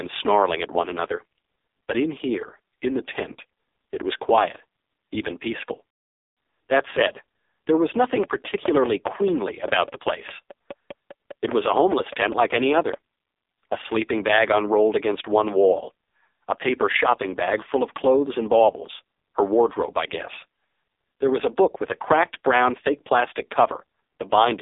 and snarling at one another. But in here, in the tent, it was quiet, even peaceful. That said, there was nothing particularly queenly about the place. It was a homeless tent like any other. A sleeping bag unrolled against one wall, a paper shopping bag full of clothes and baubles, her wardrobe, I guess there was a book with a cracked brown fake plastic cover, the binding